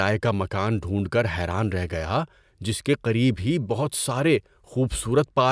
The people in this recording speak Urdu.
کرائے کا مکان ڈھونڈ کر حیران رہ گیا جس کے قریب ہی بہت سارے خوبصورت پارک